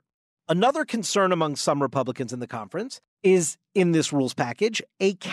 Another concern among some Republicans in the conference is in this rules package a